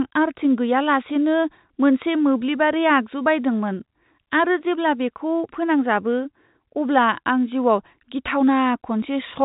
आर्थिं गैयालासेनो मोनसे मोब्लिबारि आगजु बायदोंमोन आरो जेब्ला बेखौ फोनांजाबो अब्ला आंजिउआव गिथावना खनसे श'क